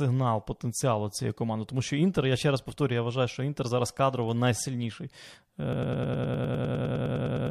сигнал потенціалу цієї команди. Тому що Інтер, я ще раз повторюю, я вважаю, що Інтер зараз кадрово найсильніший е, Е,